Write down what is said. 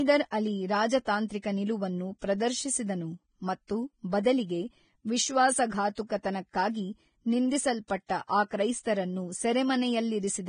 ಹೈದರ್ ಅಲಿ ರಾಜತಾಂತ್ರಿಕ ನಿಲುವನ್ನು ಪ್ರದರ್ಶಿಸಿದನು ಮತ್ತು ಬದಲಿಗೆ ವಿಶ್ವಾಸಘಾತುಕತನಕ್ಕಾಗಿ ನಿಂದಿಸಲ್ಪಟ್ಟ ಆ ಕ್ರೈಸ್ತರನ್ನು ಸೆರೆಮನೆಯಲ್ಲಿರಿಸಿದನು.